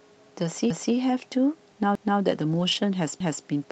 does he have to now that the motion has been